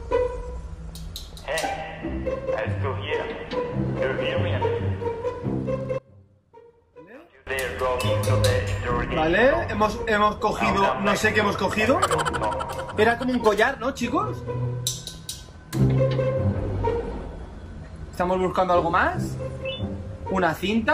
Vale, hemos, hemos cogido, no sé qué hemos cogido. Era como un collar, ¿no, chicos? Estamos buscando algo más. Una cinta.